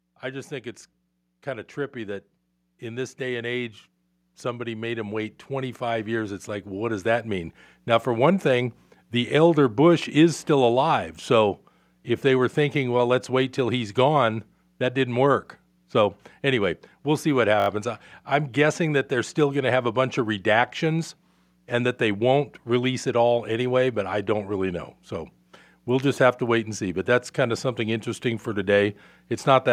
I just think it's kind of trippy that in this day and age, somebody made him wait 25 years. It's like, well, what does that mean? Now, for one thing, the elder Bush is still alive. So if they were thinking, well, let's wait till he's gone, that didn't work. So anyway, we'll see what happens. I, am guessing that they're still going to have a bunch of redactions, and that they won't release it all anyway. But I don't really know. So we'll just have to wait and see. But that's kind of something interesting for today. It's not that